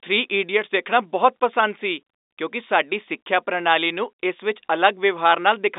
"three idiots" ਦੇਖਣਾ ਬਹੁਤ ਪਸੰਦ ਸੀ ਕਿਉਂਕਿ ਸਾਡੀ ਸਿੱਖਿਆ ਪ੍ਰਣਾਲੀ ਨੂੰ ਇਸ ਵਿੱਚ ਅਲੱਗ ਵਿਵਹਾਰ ਨਾਲ